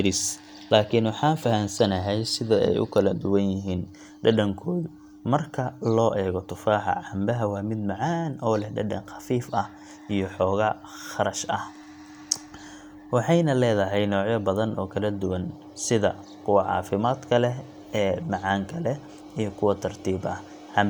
laakiin waxaan fahamsanahay sida ay u kala duwan yihiin dhadhankoodu marka loo eego tufaaxa. Cambaha waa mid macaan oo leh dhadhan khafiif ah iyo xoogaa kharash ah, waxayna leedahay noocyo badan oo kala duwan sida kuwa caafimaadka leh ee macaanka leh iyo kuwa tartiib ah.